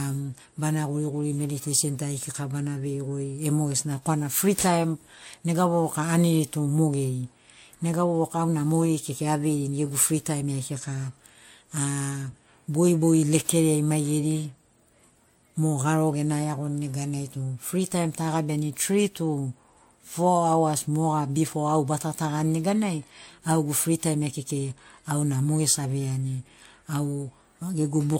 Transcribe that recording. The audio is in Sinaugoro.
am bana guriguri mediteisin tari kika bana vei goi e mogesina korana fritaim nega vovoka aniri tu mogeri nega vovoka auna mogeri kekei aveirini gegu fritaim ai kika a bogibogi lekeriai maigeri mo garo gena eagoni neganai tu fritaim tagabiani tri tu fo aoas moga bifo au ba tatagani neganai au gegu fritaim ai kekei auna mogesi aveiani au gegu